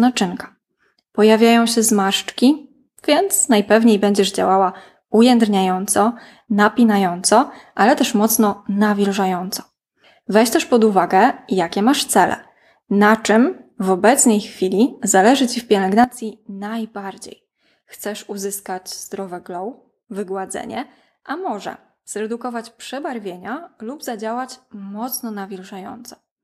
naczynka pojawiają się zmarszczki, więc najpewniej będziesz działała ujędrniająco, napinająco, ale też mocno nawilżająco. Weź też pod uwagę, jakie masz cele, na czym w obecnej chwili zależy Ci w pielęgnacji najbardziej. Chcesz uzyskać zdrowe glow, wygładzenie, a może zredukować przebarwienia lub zadziałać mocno nawilżająco.